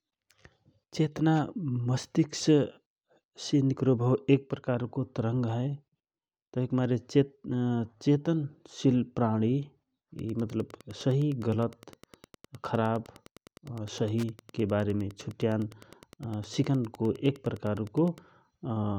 । चेतना मष्टिक्ससे निकरो भव एक प्रकारको तरंग हए । तहिक मारे चेतनशिल प्राणी सहि गलत के बारेम छुट्यान सिकनको एक प्रकारको